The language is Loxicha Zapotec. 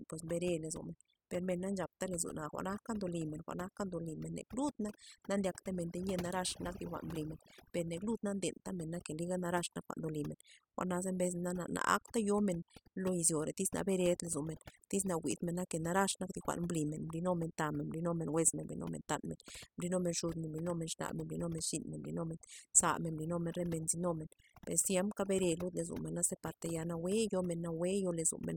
pues mbere lozomen per men na nchapta lozon a jwa'njat ndoly men jwa'njta ndolymen na lud na ndyaktamen tayia narax jwa'n mblimen liga narax jwa'n ndolimen jwa'naza mbesna na kata yomen lo izyire tyz nabared tozomen tyz na jwi'dmena narax nak thi jwa'n mblimen- mblinumen tamen mblinumen jwe'zmen mblinumen xudmen mblinumen xnamen mblinumen xinmen mblinumen za men mblinumen re men nlinumen per ziemka bere lud lozomen naze par tayal nawue yomen mawue yo lozomen